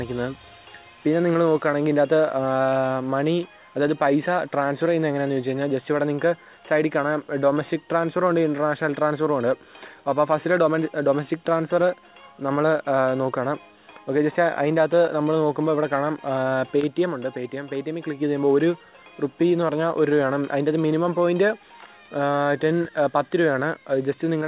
കാണിക്കുന്നത് പിന്നെ നിങ്ങൾ നോക്കുകയാണെങ്കിൽ ഇതിൻ്റെ അകത്ത് മണി അതായത് പൈസ ട്രാൻസ്ഫർ ചെയ്യുന്നത് എങ്ങനെയാണെന്ന് ചോദിച്ചു കഴിഞ്ഞാൽ ജസ്റ്റ് ഇവിടെ നിങ്ങൾക്ക് സൈഡിൽ കാണാം ഡൊമസ്റ്റിക് ട്രാൻസ്ഫറും ഉണ്ട് ഇൻ്റർനാഷണൽ ട്രാൻസ്ഫറും ഉണ്ട് അപ്പോൾ ഫസ്റ്റ് ഡൊമ ഡൊമസ്റ്റിക് ട്രാൻസ്ഫർ നമ്മൾ നോക്കുകയാണ് ഓക്കെ ജസ്റ്റ് അതിൻ്റെ അകത്ത് നമ്മൾ നോക്കുമ്പോൾ ഇവിടെ കാണാം പേ ടി എം ഉണ്ട് പേ ടി എം പേ ടി എമ്മിൽ ക്ലിക്ക് ചെയ്യുമ്പോൾ ഒരു റുപ്പി എന്ന് പറഞ്ഞാൽ ഒരു രൂപയാണ് അതിൻ്റെ അത് മിനിമം പോയിൻറ്റ് ടെൻ പത്ത് രൂപയാണ് ജസ്റ്റ് നിങ്ങളുടെ